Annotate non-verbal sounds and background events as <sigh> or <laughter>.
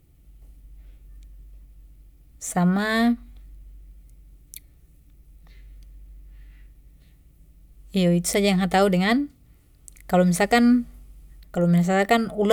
sama, <noise> iyo, itu saja yang sa tahu dengan, kalau misalkan, kalau misalkan ular,